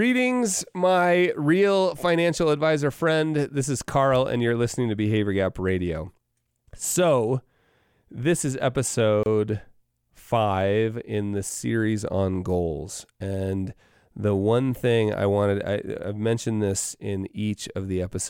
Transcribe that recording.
Greetings, my real financial advisor friend. This is Carl, and you're listening to Behavior Gap Radio. So, this is episode five in the series on goals. And the one thing I wanted, I, have mentioned this in each of the episodes,